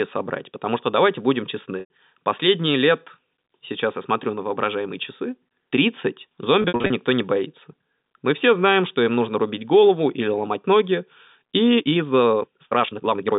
пересобрать, потому что давайте будем честны. Последние лет, сейчас я смотрю на воображаемые часы, 30 зомби уже никто не боится. Мы все знаем, что им нужно рубить голову или ломать ноги, и из э, страшных главных героев